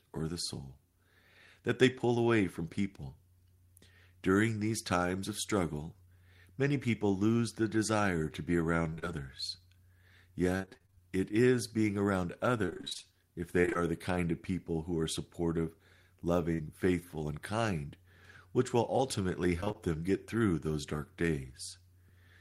or the soul, that they pull away from people. During these times of struggle, many people lose the desire to be around others. Yet, it is being around others, if they are the kind of people who are supportive, loving, faithful, and kind, which will ultimately help them get through those dark days.